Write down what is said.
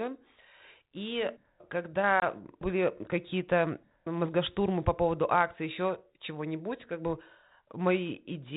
И когда были какие-то мозгоштурмы по поводу акций, еще чего-нибудь, как бы мои идеи,